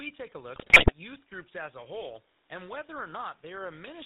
we take a look at youth groups as a whole and whether or not they are a ministry